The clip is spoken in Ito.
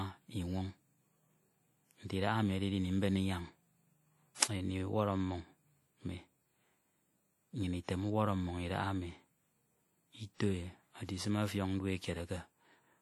inwoñ. Nte idaha emi edide ini mben inyang ini uwọrọ mmoñ nnyin item uwọrọ mmoñ ito e eti sin ọfiọñ dupekied eke